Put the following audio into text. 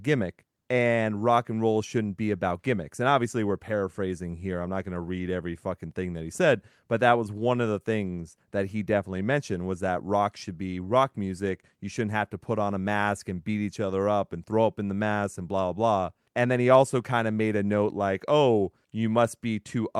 gimmick and rock and roll shouldn't be about gimmicks. And obviously, we're paraphrasing here. I'm not going to read every fucking thing that he said, but that was one of the things that he definitely mentioned was that rock should be rock music. You shouldn't have to put on a mask and beat each other up and throw up in the mask and blah, blah, blah. And then he also kind of made a note like, oh, you must be too